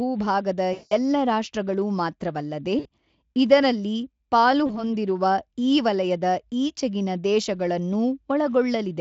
ಭೂಭಾಗದ ಎಲ್ಲ ರಾಷ್ಟ್ರಗಳು ಮಾತ್ರವಲ್ಲದೆ, ಇದರಲ್ಲಿ ಪಾಲು ಹೊಂದಿರುವ ಈ ವಲಯದ ಈಚೆಗಿನ ದೇಶಗಳನ್ನೂ ಒಳಗೊಳ್ಳಲಿದೆ.